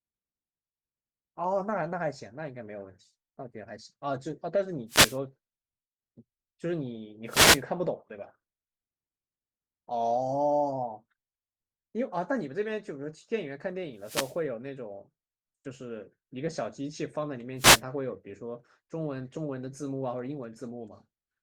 哦，那还那还行，那应该没有问题，那觉还行啊。就啊，但是你比如说就是你你河南语看不懂，对吧？哦，因为啊，但你们这边就比如去电影院看电影的时候，会有那种就是一个小机器放在你面前，它会有比如说中文中文的字幕啊，或者英文字幕嘛。